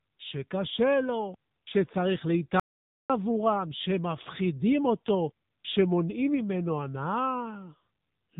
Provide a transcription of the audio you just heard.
שקשה לו, שצריך להתאמץ עבורם, שמפחידים אותו, שמונעים ממנו הנאה?